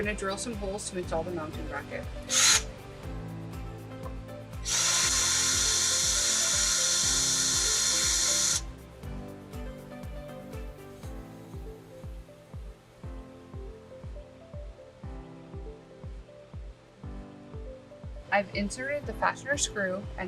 to drill some holes to install the mounting bracket. I've inserted the fastener screw and